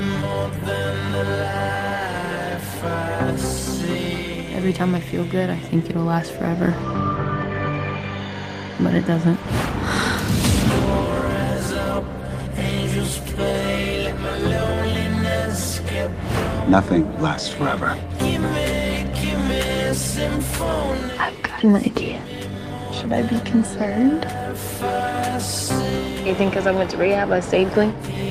Every time I feel good, I think it'll last forever. But it doesn't. Nothing lasts forever. I've got an idea. Should I be concerned? You think because I went to rehab, I stayed clean?